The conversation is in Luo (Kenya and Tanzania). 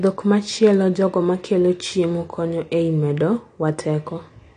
dhok machielo jogo makelo chiemo konyo ei medo wa teko